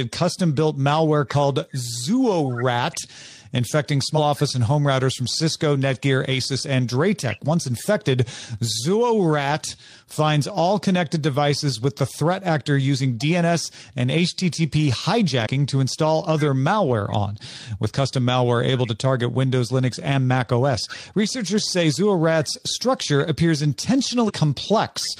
custom built malware called ZuoRAT infecting small office and home routers from Cisco, Netgear, Asus, and DrayTek. Once infected, ZuoRAT finds all connected devices with the threat actor using DNS and HTTP hijacking to install other malware on, with custom malware able to target Windows, Linux, and Mac OS. Researchers say ZuoRAT's structure appears intentionally complex,